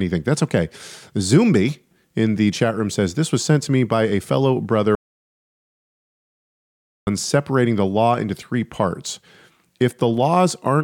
anything. That's okay. Zumbi in the chat room says this was sent to me by a fellow brother on separating the law into three parts. If the laws aren't